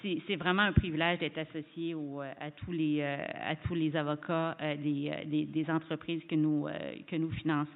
C'est vraiment un privilège d'être associé à, tous les, à tous les avocats des, entreprises que nous, que nous finançons.